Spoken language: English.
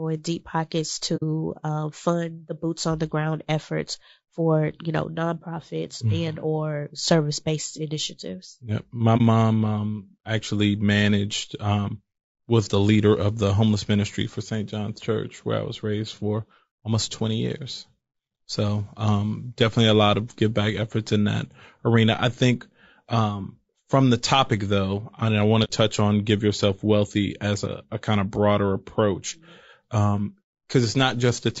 in deep pockets to uh, fund the boots on the ground efforts for you know nonprofits mm. and or service based initiatives. Yep. My mom um, actually managed. Um, was the leader of the homeless ministry for St. John's Church, where I was raised for almost 20 years. So um, definitely a lot of give back efforts in that arena. I think um, from the topic though, and I want to touch on give yourself wealthy as a, a kind of broader approach. Um, because it's not just a